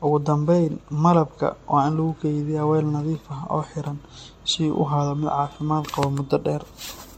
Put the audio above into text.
Ugu dambeyn, malabka waa in lagu kaydiyaa weel nadiif ah oo xiran si uu u ahaado mid caafimaad qaba muddo dheer.